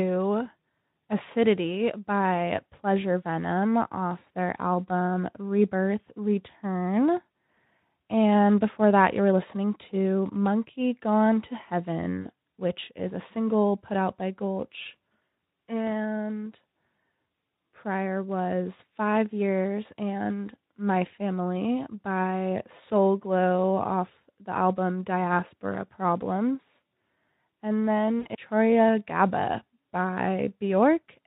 to Acidity by Pleasure Venom off their album Rebirth Return. And before that, you were listening to Monkey Gone to Heaven, which is a single put out by Gulch. And prior was Five Years and My Family by Soul Glo off the album Diaspora Problems and then Trölla-Gabba by Bjork